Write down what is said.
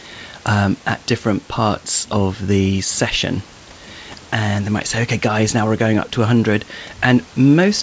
um, at different parts of the session. And they might say, okay, guys, now we're going up to 100. And most